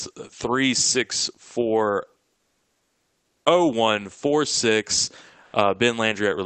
three six four 0146 uh, Ben Landry at